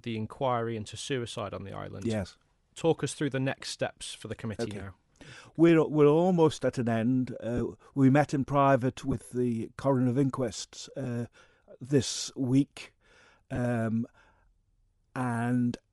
the inquiry into suicide on the island. Yes. Talk us through the next steps for the committee okay. now. We're we're almost at an end. Uh, we met in private with the coroner of inquests uh, this week, um, and